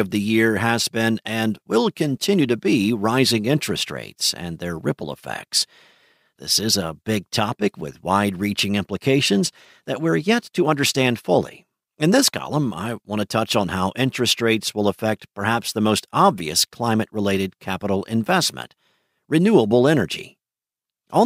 of the year has been and will continue to be rising interest rates and their ripple effects. This is a big topic with wide reaching implications that we're yet to understand fully. In this column, I want to touch on how interest rates will affect perhaps the most obvious climate related capital investment renewable energy. On